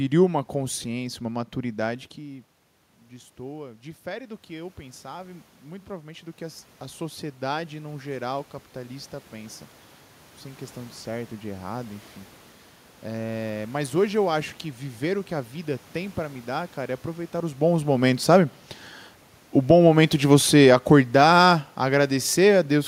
uma consciência, uma maturidade que destoa, difere do que eu pensava e muito provavelmente do que a, a sociedade, num geral, capitalista pensa. Sem questão de certo, de errado, enfim. É, mas hoje eu acho que viver o que a vida tem para me dar, cara, é aproveitar os bons momentos, sabe? O bom momento de você acordar, agradecer a Deus